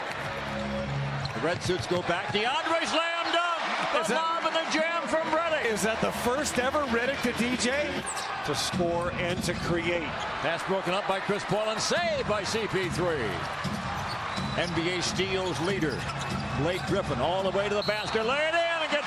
The Red Suits go back. DeAndre slam dunk. The lob and the jam from Redick. Is that the first ever Redick to DJ? To score and to create. Pass broken up by Chris Paul and saved by CP3. NBA steals leader. Blake Griffin all the way to the basket. Lay it in and get